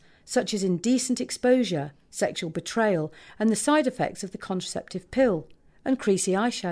such as indecent exposure, sexual betrayal, and the side effects of the contraceptive pill and creasy eyeshadow?